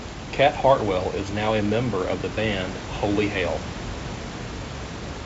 Cat Hartwell is now a member of the band Holy Hail.